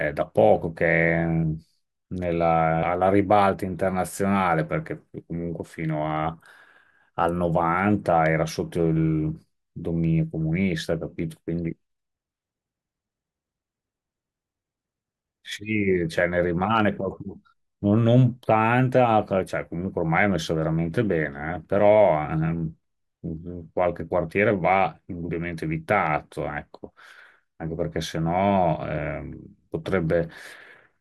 è da poco che è nella- alla ribalta internazionale, perché comunque fino a- al 90 era sotto il dominio comunista, capito? Quindi Sì, cioè ne rimane qualcuno, non, non tanta, cioè comunque ormai è messo veramente bene, eh, Però ehm, qualche quartiere va indubbiamente evitato, ecco, anche perché sennò ehm, potrebbe